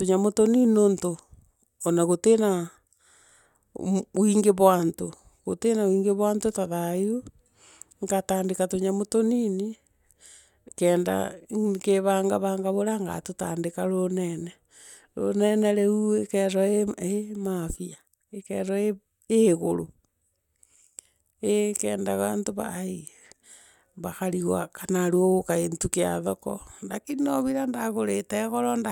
tunyamu tuniini niuntu ona gutii na mmm winga bwa antu gutii na gwingi bwa antu ta thaa iiu ngaatandika tunyamu tuniini kenda nkiibanga banga buria ngatutandika ruunene ruunene riu ukethirwa yii mafia ukethirwa yii iguru ii kendaga antu baa aai bakarigwa kana ruu gukai ntuku ya thoko lakini noa biria ndaragurite igoro